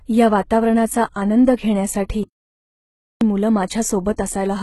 या वातावरणाचा आनंद घेण्यासाठी मुलं माझ्यासोबत असायला